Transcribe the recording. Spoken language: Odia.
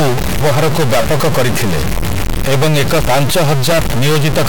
ବ୍ୟବହାରକୁ ବ୍ୟାପକ କରିଥିଲେ ଏବଂ ଏକ ପାଞ୍ଚ ହଜାର ନିୟୋଜିତ